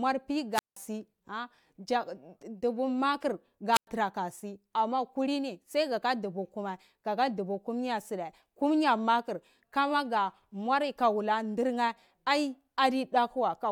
muarpi si ha jam tubu makur ka tura kasi, amma kulini saika tubu kume, ko tubu kunne zide, kumya makr kama kamuari kawula dirkye ai ado takuwe ka